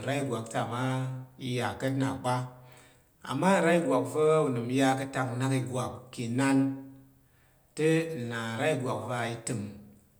ura igwak ta mma i ya ka̱t na pa̱ ana ura ìgwak re onəm iya ka atak, nəm ka̱ igawk inan te n ra igwak va̱ i təm